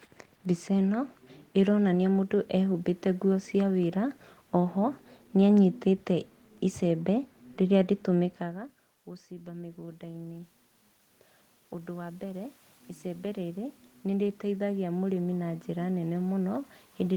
Mbica ĩno ĩronania mũndũ ehumbĩte nguo cia wĩra. Oho nĩ anyitĩte icembe rĩrĩa rĩtũmĩkaga gũcimba mĩgũnda-inĩ. Ũndũ wa mbere, icembe rĩrĩ nĩ rĩteithagia mũrĩmi na njĩra nene mũno hĩndĩ